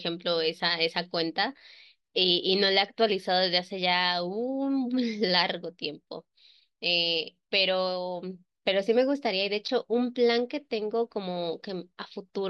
ejemplo, esa, esa cuenta y, y no la he actualizado desde hace ya un largo tiempo. Eh, pero, pero sí me gustaría, y de hecho, un plan que tengo como que a futuro,